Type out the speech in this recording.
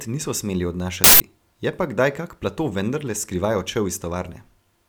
niso smeli odnašati, je pa kdaj kak plato vendarle skrivaj odšel iz tovarne.